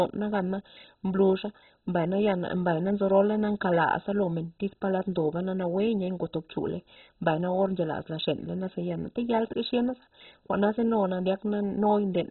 gana mbluxa mbay yana mbay na nzo rola nkelaza lomen tyz palad ndoba na nawue nya ngotob chuley. mbay na or nchelas xenley ze ya tayaltey xiena mbay jwa'naza nu na ndyakna nuy ndena